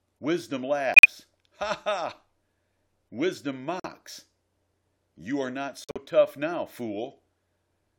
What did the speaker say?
Wisdom laughs. Ha ha! Wisdom mocks. You are not tough now, fool.